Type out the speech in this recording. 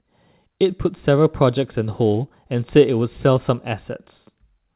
it put several projects on hold and said it would sell some assets